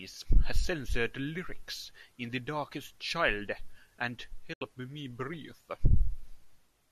has censored lyrics in "The Darkest Childe" and "Help Me Breathe".